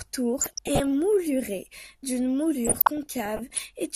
pourtour est mouluré d'une moulure concave et